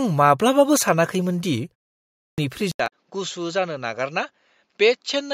माब्लाबाबो सानाखैमोन दि आंनि फ्रिजआ गुसु जानो नागारना बे